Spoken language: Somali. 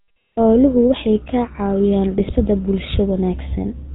Xooluhu waxay ka caawiyaan dhisidda bulsho wanaagsan.